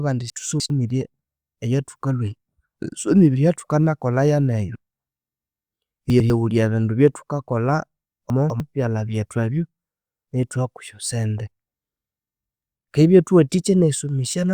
ithwabandi sithusomire eyathukalhwa eyi so emibiri eyathukanakolha yaneyo, eriyawulya ebindu ebyathukakolha omo- byalha byethu ebyo, ithwiha kwesyosente ki ibyathuwathikya nerisomesya